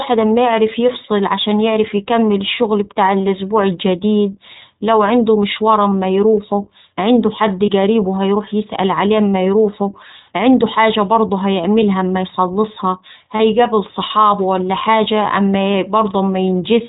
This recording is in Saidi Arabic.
الواحد أما يعرف يفصل عشان يعرف يكمل الشغل بتاع الأسبوع الجديد. لو عنده مشوار أما يروحه، عنده حد قريبه هيروح يسأل عليه أما يروحه، عنده حاجة برده هيعملها أما يخلصها، هيقابل أصحابه ولا حاجة أما برده أما ينجزها،